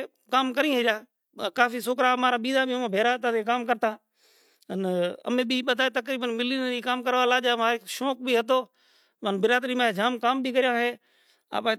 کام کری ہیریاں۔ تو کافی سوکرا امارا بیجا بھی اوں بھیرا ھتا تے کام کرتا۔ ان امے بھی بتائے تقریباً میلینری کام کروا لاجا۔ امے شوق بھی ھتوں انا برادری ما اجام کام بھی کریا ھے۔